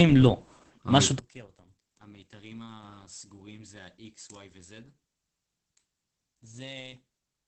לא. המ... משהו תוקע אותם. המיתרים הסגורים זה ה-X, Y ו-Z? זה